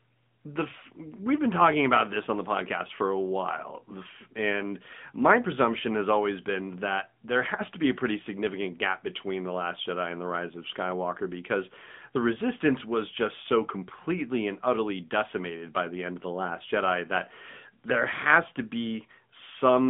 the f- we've been talking about this on the podcast for a while f- and my presumption has always been that there has to be a pretty significant gap between the last jedi and the rise of skywalker because the resistance was just so completely and utterly decimated by the end of the last jedi that there has to be some